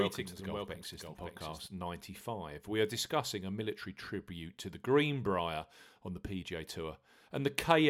Greetings and welcome to the Golf Betting System Podcast 95. We are discussing a military tribute to the Greenbrier on the PGA Tour and the KLM